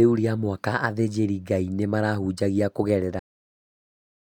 rĩu rĩa mwaka, athĩnjĩri Ngai nĩ marahunjia kũgerera